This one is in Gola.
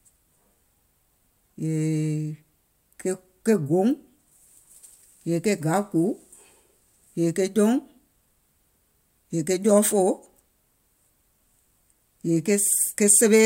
yèèèè ke ke gouŋ, yèè ke gaù kùù, yèè ke jɔuŋ, yèè ke jɔɔfòo, yèè ke sewee,